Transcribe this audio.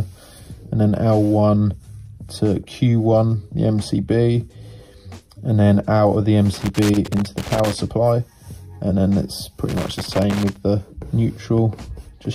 and then L1 to Q1, the MCB, and then out of the MCB into the power supply. And then it's pretty much the same with the neutral, just